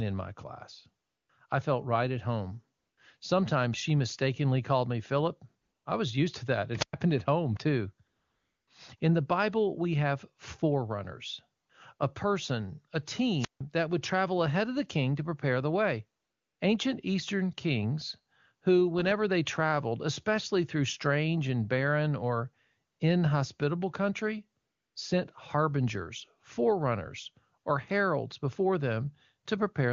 in my class. I felt right at home Sometimes she mistakenly called me Philip. I was used to that. It happened at home, too. In the Bible, we have forerunners, a person, a team that would travel ahead of the king to prepare the way. Ancient Eastern kings, who, whenever they traveled, especially through strange and barren or inhospitable country, sent harbingers, forerunners, or heralds before them to prepare